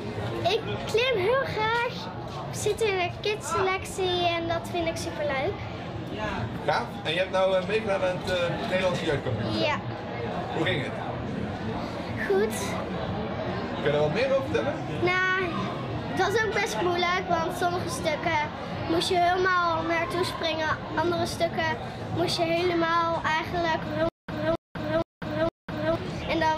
Ik klim heel graag. Ik zit in de kidsselectie en dat vind ik super leuk. Ja? En je hebt nou eh, meegedaan aan het eh, Nederlandse jeugdkampioenschap. Ja. Hoe ging het? Goed. Kun je er wat meer over vertellen? Nou, het was ook best moeilijk, want sommige stukken moest je helemaal naartoe springen. Andere stukken moest je helemaal eigenlijk helemaal En dat